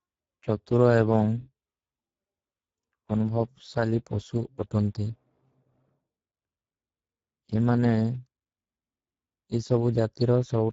ଚତୁରୋ ଏବଂ ଅନୁଭଵ ସାଲୀ ପସୁ। ଉଠନତୀ କ୍ଯୋଂ ମାନେ ସଵୁ ଜାତିରୋ ଜୋନା ସୋନା